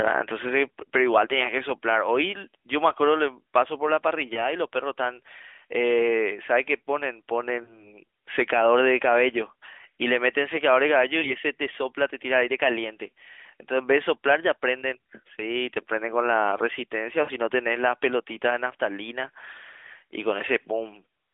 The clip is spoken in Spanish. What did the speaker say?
¿verdad? Entonces, eh, p- pero igual tenía que soplar. Hoy yo me acuerdo, le paso por la parrillada y los perros están, eh, ¿sabe qué ponen? Ponen secador de cabello. Y le meten secador de cabello ese te sopla, te tira aire caliente. Entonces, en vez de soplar, ya prenden. Sí, te prenden con la resistencia o si no tenés las pelotitas de naftalina y con ese boom,